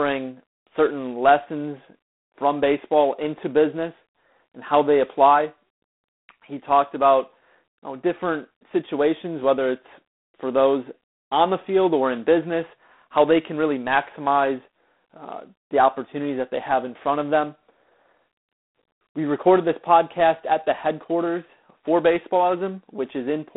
certain lessons from baseball into business and how they apply. He talked about you know, different situations, whether it's for those on the field or in business, how they can really maximize uh, the opportunities that they have in front of them. We recorded this podcast at the headquarters for Baseballism, which is in